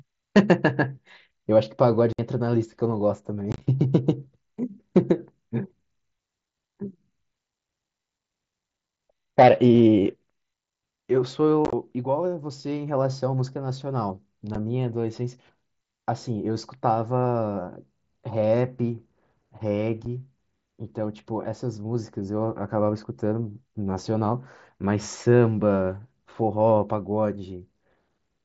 Eu acho que pagode entra na lista que eu não gosto também. Cara, e Eu sou igual a você em relação à música nacional. Na minha adolescência, assim, eu escutava rap, reggae, então, tipo, essas músicas eu acabava escutando nacional, mas samba, forró, pagode,